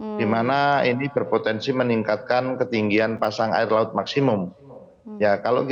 Hmm. Di mana ini berpotensi meningkatkan ketinggian pasang air laut maksimum. Hmm. Ya, kalau